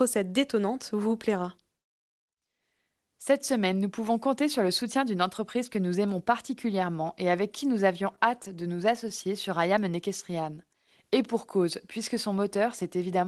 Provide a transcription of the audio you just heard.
recette détonnante vous plaira. Cette semaine, nous pouvons compter sur le soutien d'une entreprise que nous aimons particulièrement et avec qui nous avions hâte de nous associer sur Ayam Nekestrian. Et pour cause, puisque son moteur, c'est évidemment